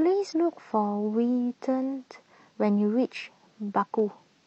please look for Wilton when you reach Bakau